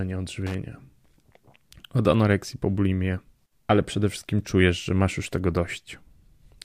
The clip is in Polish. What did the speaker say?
odżywienia. Od anoreksji po bulimię, ale przede wszystkim czujesz, że masz już tego dość